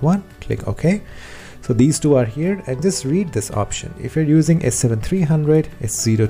click ok so these two are here and just read this option if you're using S7300 S02